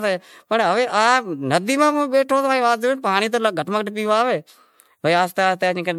سئے پر ہوے آز ندی میں بیٹھو ہتو تو گھٹ ماہ گھٹ پانڑی تو پیوا آویں، بئی آہستے آہستے ایئں کرے